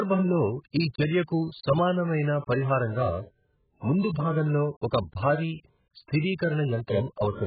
సందర్భంలో ఈ చర్యకు సమానమైన పరిహారంగా ముందుభాగంలో ఒక భారీ స్థిరీకరణ యంత్రం అవసరం.